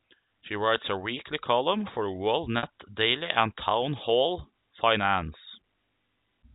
She writes a weekly column for "WorldNetDaily" and "Townhall Finance".